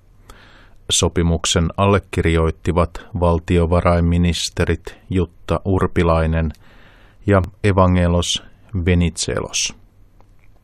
Sopimuksen allekirjoittivat valtiovarainministerit Jutta Urpilainen ja Evangelos Venitselos.